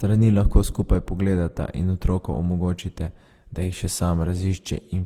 Strani lahko skupaj pogledata in otroku omogočite, da jih še sam razišče in